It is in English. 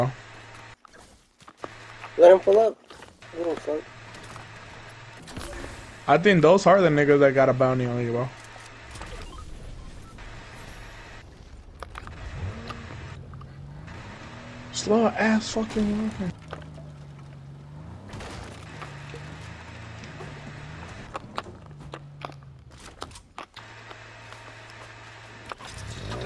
bro. Let him pull up. I think those are the niggas that got a bounty on you, bro. slow ass fucking